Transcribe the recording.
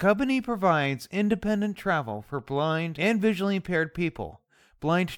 company provides independent travel for blind and visually impaired people. Blind